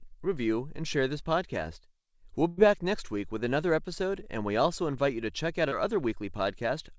review, and share this podcast. We'll be back next week with another episode, and we also invite you to check out our other weekly podcast,